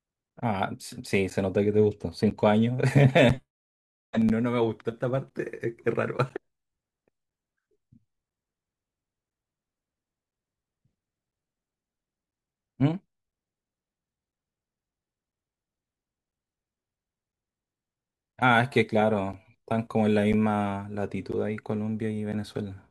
Ah, s- sí, se nota que te gustó. Cinco años. No, no me gustó esta parte, es que es raro. ¿Mm? Ah, es que claro, están como en la misma latitud ahí Colombia y Venezuela.